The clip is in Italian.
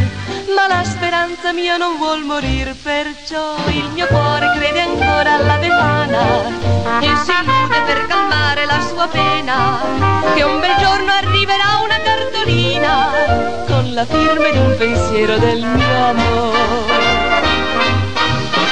speranza mia non vuol morir, perciò il mio cuore crede ancora alla befana e si illude per calmare la sua pena, che un bel giorno arriverà una cartolina con la firma di un pensiero del mio amore.